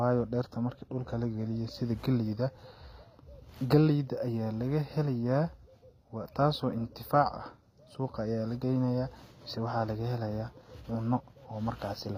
waayo dhirta markii dhulka sidi galeyda, galeyda ayaa laga helayaa taas oo intifaac ah suuqa ayaa lageynayaa mise waxaa laga helayaa cuno oo markaasi